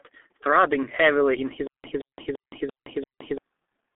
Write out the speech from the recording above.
throbbing heavily in his